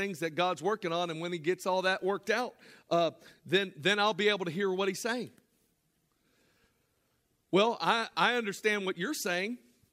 things that God's working on, and when He gets all that worked out, uh, then then I'll be able to hear what He's saying. Well, I, I understand what you're saying,